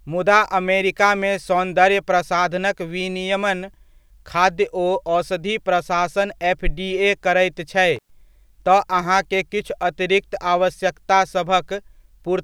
मुदा अमेरिकामे सौन्दर्य प्रसाधनक विनियमन खाद्य ओ औषधि प्रशासन एफ.डी.ए. करैत छै, तऽ अहाँकेँ किछु अतिरिक्त आवश्यकतासभक